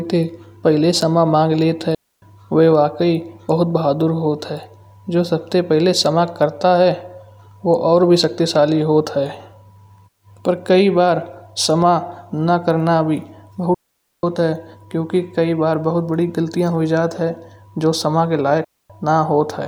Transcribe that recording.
ते पहले क्षमा मांग लेत ह। वै वाकई बहुत बहादुर होत है। जो सबते पहले क्षमा कऱता है वह और भी शक्तिशाली होत है। पर कई बार क्षमा न करना भी बहुत होत है। क्योंकि कई बार बहुत बड़ी गलतियां होइ जात है जो समा के लायक न होत है।